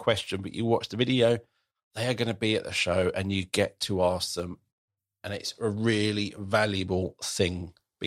question, but you watch the video, they are going to be at the show and you get to ask them. And it's a really valuable thing being